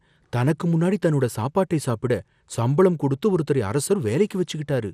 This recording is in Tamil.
தனக்கு முன்னாடி தன்னோட சாப்பாட்டை சாப்பிட சம்பளம் குடுத்து ஒருத்தரை அரசர் வேலைக்கு வெச்சுக்கிட்டாரு.